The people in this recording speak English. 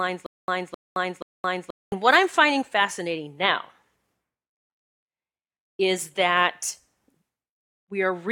And what I'm finding fascinating now is that we are